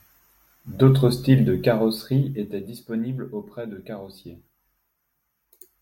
D'autres styles de carrosserie étaient disponibles auprès de carrossiers.